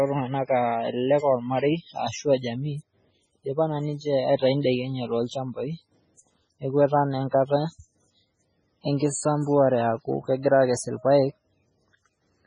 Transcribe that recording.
aitayu idakin too ilchambai lenye neeku naa etaa enkata enkisambuare ashu egira aakes irpayek